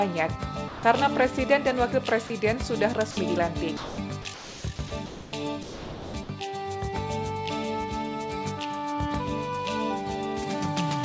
banyak, karena presiden dan wakil presiden sudah resmi dilantik.